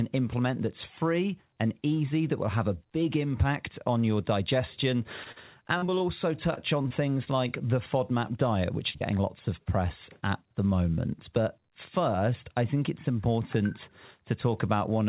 implement that's free and easy that will have a big impact on your digestion. And we'll also touch on things like the FODMAP diet, which are getting lots of press at the moment. But first, I think it's important to talk about one